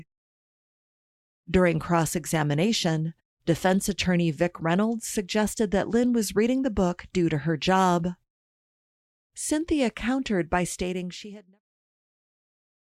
During cross examination, defense attorney Vic Reynolds suggested that Lynn was reading the book due to her job. Cynthia countered by stating she had never seen the book before